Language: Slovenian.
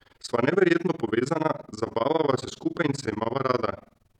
Sva neverjetno povezana, zabavava se skupaj in se imava rada.